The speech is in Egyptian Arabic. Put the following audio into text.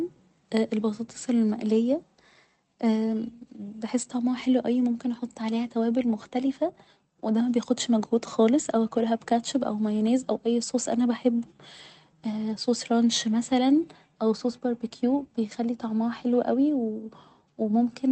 البطاطس المقلية بحس طعمها حلو اوي ممكن احط عليها توابل مختلفة و ده مبياخدش مجهود خالص او أكلها بمناسب او مايونيز او اي صوص أنا بحبه صوص رانش مثلا او صوص باربيكيو بيخلي طعمها حلو اوي و ممكن